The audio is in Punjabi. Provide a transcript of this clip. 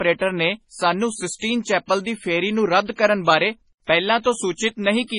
ਆਪਰੇਟਰ ਨੇ ਸਾਨੂੰ ਸਿਸਟੀਨ ਚੈਪਲ ਦੀ ਫੇਰੀ ਨੂੰ ਰੱਦ ਕਰਨ ਬਾਰੇ ਪਹਿਲਾਂ ਤੋਂ ਸੂਚਿਤ ਨਹੀਂ